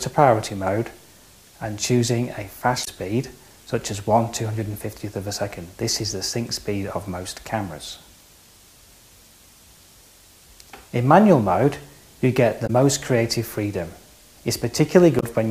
priority mode and choosing a fast speed such as 1 250th of a second. This is the sync speed of most cameras. In manual mode, you get the most creative freedom. It's particularly good when